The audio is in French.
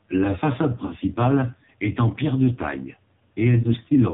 La façade principale est en pierre de taille et est de style